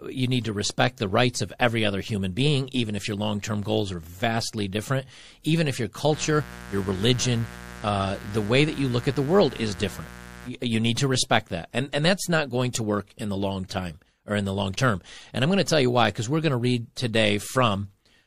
you need to respect the rights of every other human being, even if your long term goals are vastly different, even if your culture, your religion, uh, the way that you look at the world is different. You, you need to respect that. And, and that's not going to work in the long time or in the long term. And I'm going to tell you why, because we're going to read today from